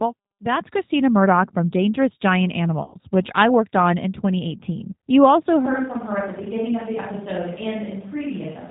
That's Christina Murdoch from Dangerous Giant Animals, which I worked on in 2018. You also heard from her at the beginning of the episode and in previous